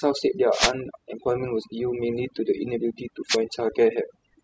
half said their unemployment was due mainly to the inability to find childcare help